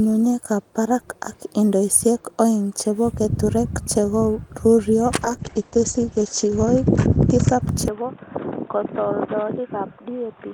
ng'ung'unyekab barak ak indoisiek oeng' chebo keturek chegoruryo ak itesyi kechikoik tisab chebo katoldolikab DAP.